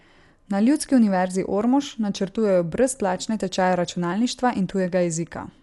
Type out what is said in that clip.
Na Ljudski univerzi Ormož načrtujejo brezplačne tečaje računalništva in tujega jezika.